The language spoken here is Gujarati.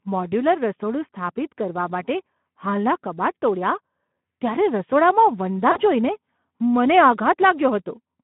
મોડ્યુલર રસોડું સ્થાપિત કરવા માટે હાલનાં કબાટ તોડ્યાં, ત્યારે રસોડામાં વંદા જોઈને મને આઘાત લાગ્યો હતો.